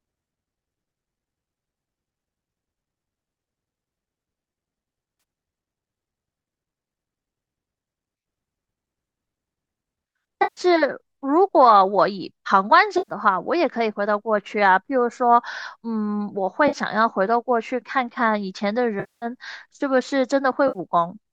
但是如果我以旁观者的话，我也可以回到过去啊。譬如说，嗯，我会想要回到过去看看以前的人是不是真的会武功。